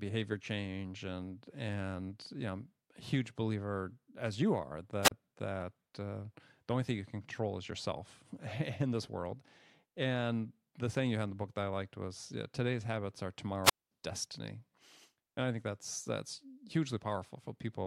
behavior change, and and you know, huge believer as you are that that uh, the only thing you can control is yourself in this world. And the saying you had in the book that I liked was yeah, today's habits are tomorrow's destiny, and I think that's that's hugely powerful for people